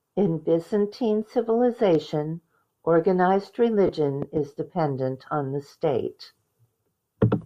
In Byzantine civilization, organized religion is dependent on the state.